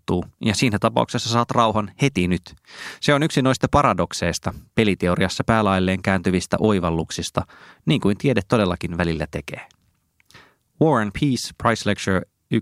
ja siinä tapauksessa saat rauhan heti nyt. Se on yksi noista paradokseista, peliteoriassa päälailleen kääntyvistä oivalluksista, niin kuin tiede todellakin välillä tekee. War and Peace Price Lecture